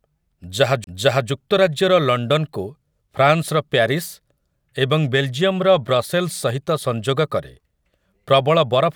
ଯାହା ଯୁକ୍ତରାଜ୍ୟର ଲଣ୍ଡନକୁ ଫ୍ରାନ୍ସର ପ୍ୟାରିସ୍ ଏବଂ ବେଲ୍‌ଜିୟମର ବ୍ରସେଲ୍‌ସ ସହିତ ସଂଯୋଗ କରେ, ପ୍ରବଳ